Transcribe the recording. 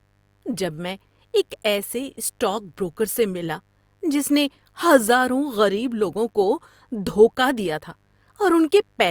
جب میں ایک ایسے اسٹاک بروکر سے ملا جس نے ہزاروں غریب لوگوں کو دھوکہ دیا تھا اور ان کے